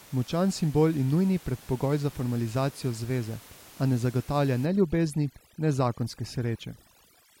Močan simbol in nujni predpogoj za formalizacijo zveze, a ne zagotavlja ne ljubezni ne zakonske sreče.